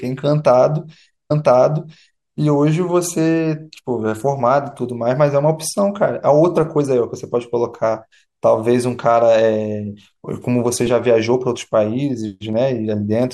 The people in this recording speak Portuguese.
encantado. E hoje você, tipo, é formado e tudo mais, mas é uma opção, cara. A outra coisa aí, ó, que você pode colocar, talvez um cara, é, como você já viajou para outros países, né, e ali dentro,